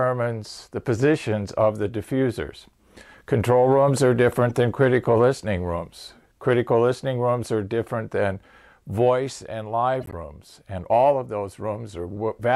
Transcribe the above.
determines the positions of the diffusers. Control rooms are different than critical listening rooms. Critical listening rooms are different than voice and live rooms. And all of those rooms are